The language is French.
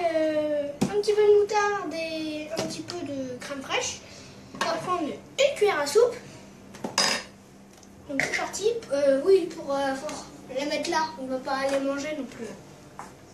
euh, un petit peu de moutarde et un petit peu de crème fraîche. On va prendre une cuillère à soupe. Donc, c'est parti. oui, pour, la mettre là. On va pas aller manger non plus.